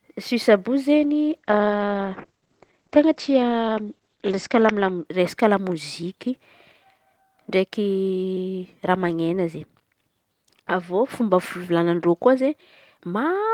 Soisy àby io izen̈y ten̈a tia resaky lamilaminy, resaky la moziky ndraiky raha maneno zay io. Avy eo fivolanan-dreo ko azeny maro